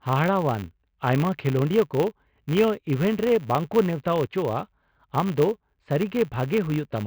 ᱦᱟᱦᱟᱲᱟᱣᱟᱱ ! ᱟᱭᱢᱟ ᱠᱷᱮᱞᱳᱰᱤᱭᱟᱹ ᱠᱚ ᱱᱤᱭᱟᱹ ᱤᱵᱷᱮᱱᱴ ᱨᱮ ᱵᱟᱝ ᱠᱚ ᱱᱮᱣᱛᱟ ᱚᱪᱚᱜᱼᱟ ᱾ ᱟᱢ ᱫᱚ ᱥᱟᱹᱨᱤᱜᱮ ᱵᱷᱟᱜᱮ ᱦᱩᱭᱩᱜ ᱛᱟᱢᱟ